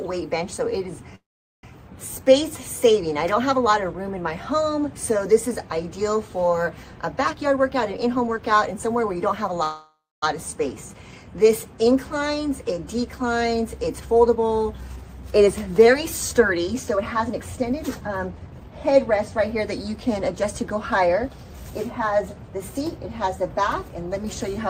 weight bench, so it is space saving. I don't have a lot of room in my home, so this is ideal for a backyard workout, an in-home workout, and somewhere where you don't have a lot of space. This inclines, it declines, it's foldable. It is very sturdy, so it has an extended um, headrest right here that you can adjust to go higher. It has the seat, it has the back, and let me show you how